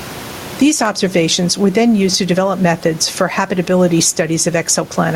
These observations were then used to develop methods for habitability studies of exoplanets.